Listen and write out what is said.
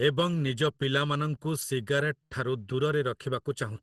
ଏବଂ ନିଜ ପିଲାମାନଙ୍କୁ ସିଗାରେଟଠାରୁ ଦୂରରେ ରଖିବାକୁ